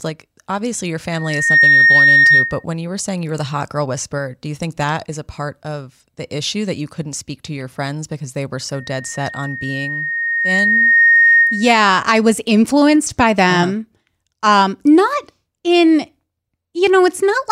like obviously your family is something you're born into, but when you were saying you were the hot girl whisperer, do you think that is a part of the issue that you couldn't speak to your friends because they were so dead set on being thin? Yeah, I was influenced by them. Uh-huh. Um, not in, you know, it's not